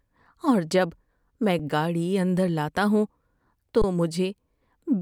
اور جب میں گاڑی اندر لاتا ہوں تو مجھے